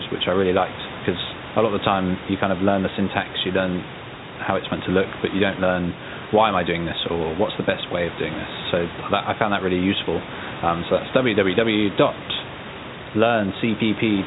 which i really liked because a lot of the time you kind of learn the syntax you learn how it's meant to look but you don't learn why am i doing this or what's the best way of doing this so that i found that really useful um, so that's www.learncpp.com